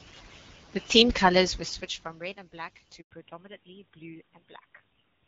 The team colours were switched from red and black to predominantly blue and black.